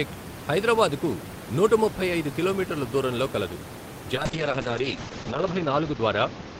హైదరాబాద్ కు నూట ముప్పై ఐదు కిలోమీటర్ల దూరంలో కలదు, జాతీయ రహదారి నలభై నాలుగు ద్వారా